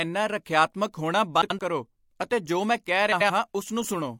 ਇੰਨਾ ਰੱਖਿਆਤਮਕ ਹੋਣਾ ਬੰਦ ਕਰੋ ਅਤੇ ਜੋ ਮੈਂ ਕਹਿ ਰਿਹਾ ਹਾਂ ਉਸ ਨੂੰ ਸੁਣੋ।